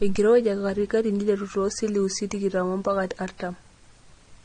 Enkirowuaj ekatikati naiteru too selisiusi tikitam ompaka artam.